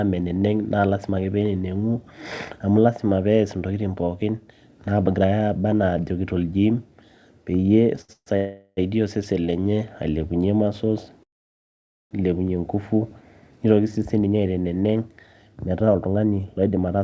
naa lasima ake peeneneng'u amu lasima pees intokitin pookin nagirae aba ajoki toljim peyie isaidia osesen lenye ailepunyie muscles nilepunyie ngufu nitoki siininye aiteneneng metaa oltung'ani loidim ataasa